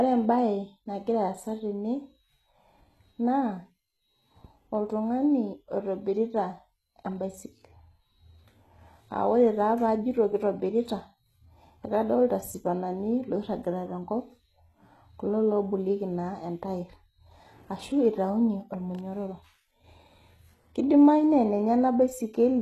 ore embaye nagira aasa tene naa oltung'ani oitobirita em'baisikil, naa ore taa paajito nejia ekadoolita CS[spanners]CS oirragita te nkop kulo lobolieki naa entairr kidimayu naa enenye ena baisikeli